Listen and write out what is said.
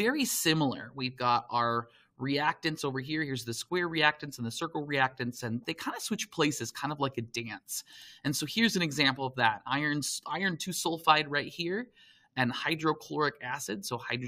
very similar. We've got our reactants over here. Here's the square reactants and the circle reactants, and they kind of switch places, kind of like a dance. And so here's an example of that. Iron, iron 2 sulfide right here and hydrochloric acid, so hydrogen